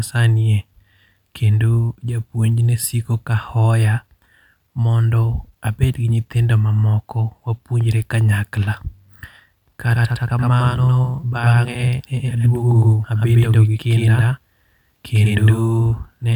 masanie kendo japuonj nesiko ka hoya mondo abed gi nyithindo mamoko wapuonjre kanyakla, kata kamano bang'enge ne aduongo abedo gi kinda kendo ne